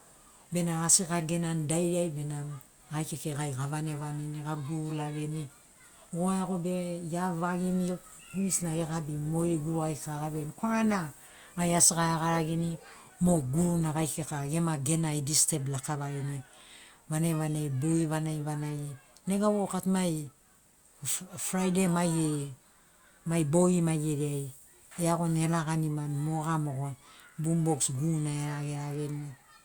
Bena asi gagenai dairiai benamo gai kekei gai gavanevaneni gagurulageni goeago be geavagimi polis na gegabimi mogeri gurugari kika gaveini korana gai asi aeagaragini mo guruna gai kika gema gena edisteb lakavarini vanagi vanagi bogi vanagi vanagi nega vovoka tu mai fraidei maigeri mai bogi maigeri ai eagoni elaganimani moga mogo bumbox guruna eragerageni